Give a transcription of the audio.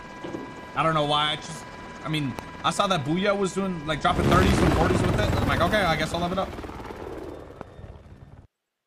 I don't know why. I just, I mean, I saw that Booyah was doing, like, dropping 30s and 40s with it. I'm like, okay, I guess I'll level it up.